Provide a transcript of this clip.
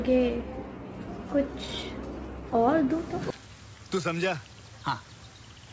जगह कुछ और दू तो तू समझा हाँ